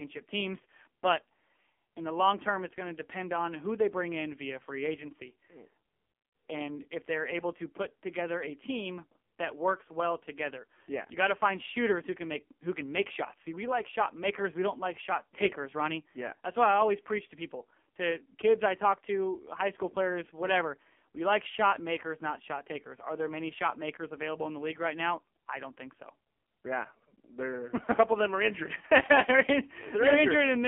teams. But in the long term, it's going to depend on who they bring in via free agency, mm. and if they're able to put together a team that works well together. Yeah. You got to find shooters who can make who can make shots. See, we like shot makers, we don't like shot takers, Ronnie. Yeah. That's why I always preach to people, to kids I talk to, high school players, whatever. Yeah. We like shot makers, not shot takers. Are there many shot makers available in the league right now? I don't think so. Yeah. There a couple of them are injured. they're, in, they're, they're injured. injured. and